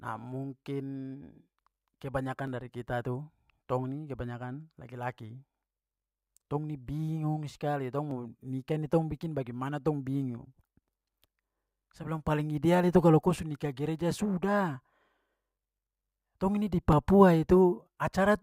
Nah, mungkin kebanyakan dari kita tu, tong ini kebanyakan, laki-laki, tong ni bingung skali tong mau nikah ni tong bikin bagaimana tong bingung. Sa bilang paling ideal itu kalau ko su nikah gereja, sudah. Tong ini di papua itu acara